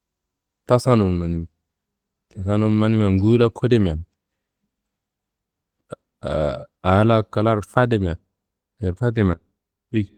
tasanum manimi, tasanum manimia, nguwulla kudimia a la klaro fadimia yirfadimia pik